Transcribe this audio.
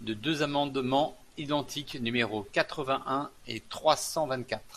de deux amendements identiques, numéros quatre-vingt-un et trois cent vingt-quatre.